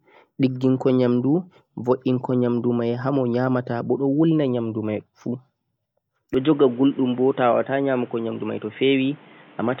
digginko nyamdu vu'inko nyamdu mai ha mo nyamata boh do wulna nyamadu mai fuu, do jogha guldhum boh to'a wawata nyamugo nyamdu mai to fewi amma